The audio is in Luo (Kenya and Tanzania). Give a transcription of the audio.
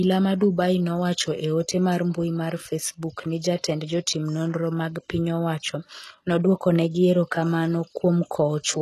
obila ma Dubai nowacho e ote mar mbui mar Facebook ni jatend jotim nonro mag piny owacho nodwokonegi erokamano kuom kowo chuwo